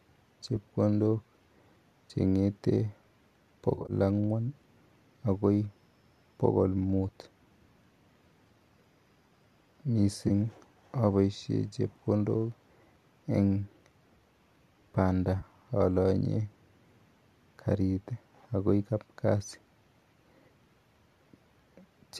chepkondook che ngetheen bogol angween akoib bogol muut missing aboisheen chepkondook eng Banda alanye kariit ii akoib kapkazi